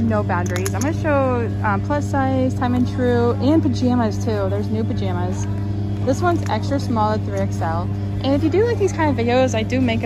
No Boundaries. I'm gonna show um, plus size, Time and Tru, and pajamas too. There's new pajamas. This one's extra small at 3XL. And if you do like these kind of videos, I do make